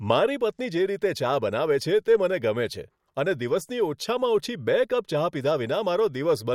મારી પત્ની જે રીતે ચા બનાવે છે તે મને ગમે છે અને દિવસની ઓછામાં ઓછી બે કપ ચા પીધા વિના મારો દિવસ